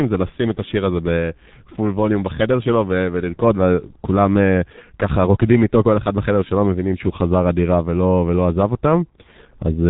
זה לשים את השיר הזה בפול ווליום בחדר שלו ו- ולרקוד, וכולם uh, ככה רוקדים איתו, כל אחד בחדר שלו, מבינים שהוא חזר הדירה ולא, ולא עזב אותם. אז